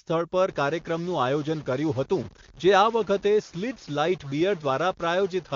સ્થળ પર કાર્યક્રમનું આયોજન કર્યું હતું, જે આ વખતે સ્લિત્ઝ લાઇટ બિયર દ્વારા પ્રાયોજિત